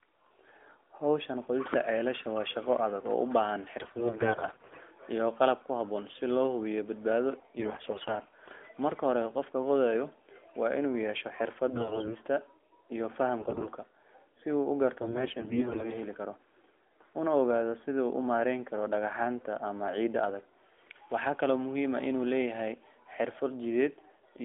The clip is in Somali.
Hawshan qodista ceelasha waa shaqo adag oo u baahan xirfado gaar ah iyo qalab ku habboon si loo hubiyo badbaado iyo wax-soo-saar. Marka hore, qofka qodayaa waa inuu yeeshaa xirfadda qodista iyo fahamka dhulka, si uu u garto meesha biyaha laga heli karo, una ogaado sida uu u maarayn karo dhagaxaanta ama ciidda adag. Waxaa kaloo muhiim ah in uu leeyahay xirfad jidheed